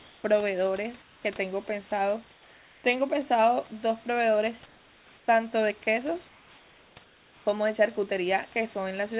proveedores que tengo pensado Tengo pensado dos proveedores, tanto de quesos como de charcutería, que son en la ciudad.